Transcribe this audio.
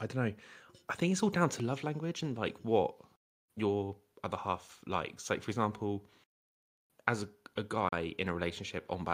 I don't know. I think it's all down to love language and like what your other half likes. Like for example, as a, a guy in a relationship on